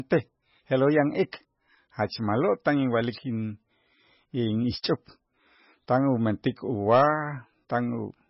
jantej je'lo' yan ik jach ma'lo' tan inwa'lik in- in ixch'up, tan umentik uwaj, tan